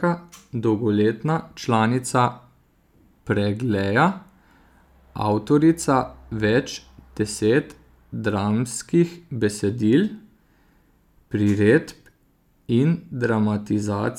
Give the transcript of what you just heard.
dolgoletna članica Pregleja, avtorica več deset dramskih besedil, priredb in dramatizacij